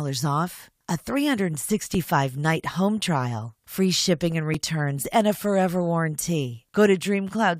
off a 365 night home trial, free shipping and returns, and a forever warranty. Go to